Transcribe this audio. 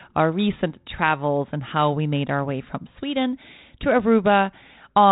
our recent travels and how we made our way from Sweden to Aruba